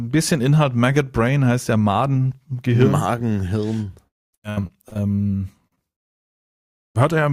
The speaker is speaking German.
bisschen Inhalt. Maggot Brain heißt ja Madengehirn. Magenhirn. Ja, ähm, hört euch